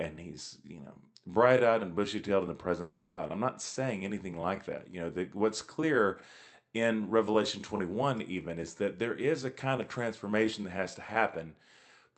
and he's you know bright eyed and bushy tailed in the presence God. I'm not saying anything like that. You know, the, what's clear in Revelation 21 even is that there is a kind of transformation that has to happen